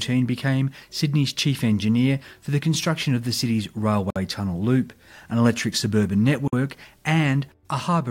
became Sydney's chief engineer for the construction of the city's railway tunnel loop, an electric suburban network, and a harbour